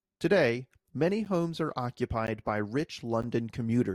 Today, many homes are occupied by rich London commuters,